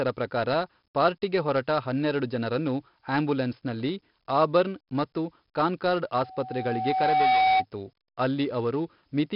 ಪ್ರಕಾರ, ಪಾರ್ಟಿಗೆ ಹೊರಟ ಹನ್ನೆರೆಡು ಜನರನ್ನು ಆಂಬುಲೆನ್ಸ್ನಲ್ಲಿ ಆಬರ್ನ್ ಮತ್ತು ಕಾನ್ಕಾರ್ಡ್ ಆಸ್ಪತ್ರೆಗಳಿಗೆ ಕರೆದೊಯ್ಯಲಾಯಿತು, ಅಲ್ಲಿ ಅವರು